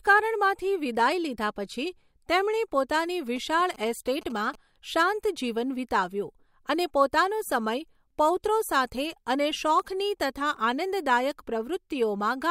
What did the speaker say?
રાજકારણમાંથી વિદાય લીધાં પછી, તેમણે પોતાની વિશાળ એસ્ટેટમાં શાંત જીવન વીતાવ્યું અને પોતાનો સમય પૌત્રો સાથે અને શોખની તથા આનંદદાયક પ્રવૃત્તિઓમાં